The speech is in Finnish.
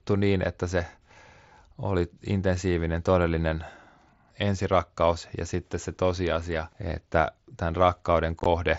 niin, että se oli intensiivinen todellinen ensirakkaus ja sitten se tosiasia, että tämän rakkauden kohde